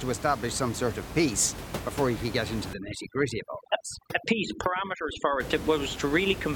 to establish some sort of peace before you could get into the nitty gritty of all this. A, a parameters for it to, was to really